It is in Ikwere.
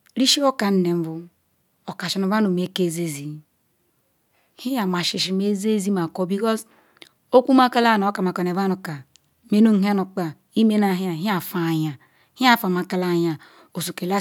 Risi okum nim ve okasinu madu me ezi ezi nhia masisi ezi ezi mako because okumakala nu haokamakonu vadu menu nhe nu-kpa imenanya nhe van anya Nhe van makolaya anya oye